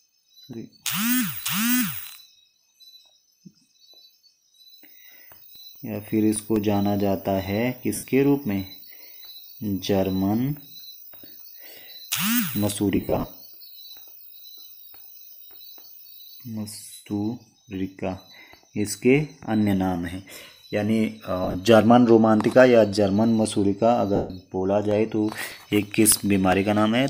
या फिर इसको जाना जाता है किसके रूप में जर्मन मसूरिका मसूरिका इसके अन्य नाम हैं यानी जर्मन रोमांतिका या जर्मन मसूरिका अगर बोला जाए तो ये किस बीमारी का नाम है